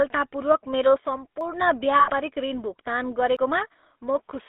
सफलतापूर्वक मेरो सम्पूर्ण व्यापारिक ऋण भुक्तान गरेकोमा म